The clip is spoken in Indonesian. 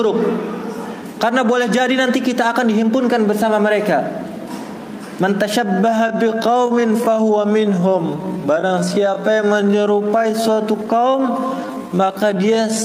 buruk. Karena boleh jadi nanti kita akan dihimpunkan bersama mereka. Man tashabbaha biqaumin fahuwa minhum. Barang siapa yang menyerupai suatu kaum, maka dia